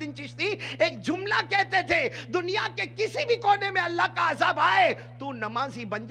चिश्ती एक जुमला कहते थे दुनिया के किसी भी कोने में अल्लाह का अजाब आए तू नमाजी बन